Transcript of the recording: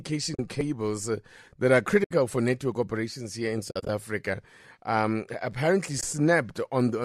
communication cables uh, that are critical for network operations here in South Africa um, apparently snapped on the,